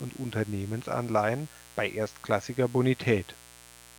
und Unternehmensanleihen bei erstklassiger Bonität.